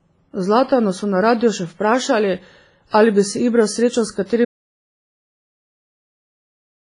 Zlatana so na radiu še vprašali, ali bi se Ibra srečal s katerim